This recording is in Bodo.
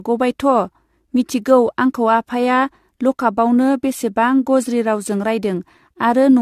खारगबायथ! मिथिगौ आंखौ आफाया लकाफआवनो बेसेबां गज्रि रावजों रायदों आरो